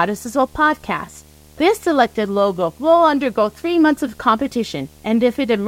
Goddess' Vault podcast. This selected logo will undergo three months of competition, and if it